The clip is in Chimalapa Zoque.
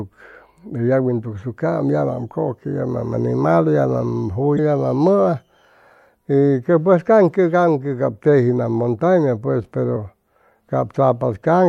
hʉy yagwintucsucam yamam kʉque yamam animal yamam jullʉnʉ yamam mʉa y pues que caŋ que caŋ cap tejianam montaña pues pero cap tzapatz caŋ